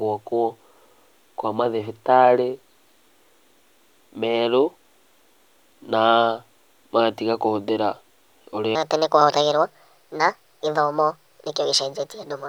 gwakwo kwa mathibitarĩ, merũ na magatiga kũhũthĩra, ũrĩa tene kwahũthagĩrwo na gĩthomo, nĩkĩo gĩcenjetie andũ